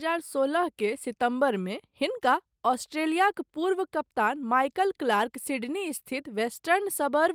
हजार सोलह के सितम्बरमे हिनका अस्ट्रेलियाक पुर्व कप्तान माइकल क्लार्क सिड्नी स्थित वेस्टर्न सबअर्व